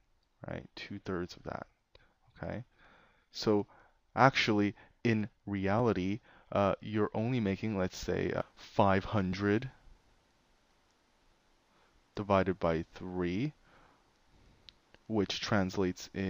right? Two thirds of that. Okay. So actually, in reality, uh, you're only making, let's say, uh, 500 divided by 3, which translates